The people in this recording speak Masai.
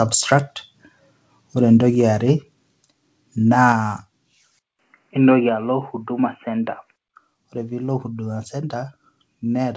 Abstract Ore entoki eare naa intoki alo Huduma Centre , ore piilo Huduma Centre neeta